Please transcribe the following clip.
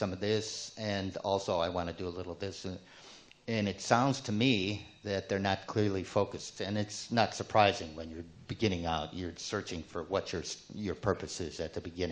some of this, and also I want to do a little of this. And, and it sounds to me that they're not clearly focused, and it's not surprising when you're beginning out. You're searching for what your, your purpose is at the beginning.